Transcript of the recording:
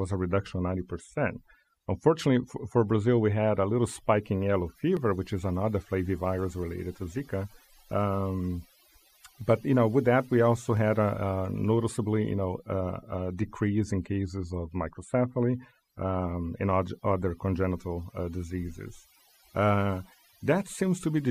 was a reduction of 90%. Unfortunately, f- for Brazil, we had a little spike in yellow fever, which is another flavivirus related to Zika. Um, but you know, with that, we also had a, a noticeably, you know, a decrease in cases of microcephaly, um, other congenital uh, diseases. Uh, that seems to be the